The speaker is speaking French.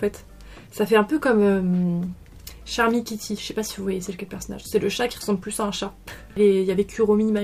fait. Ça fait un peu comme. Euh, Charmy Kitty, je sais pas si vous voyez c'est quel personnage. C'est le chat qui ressemble plus à un chat. Et il y avait Kuromi, My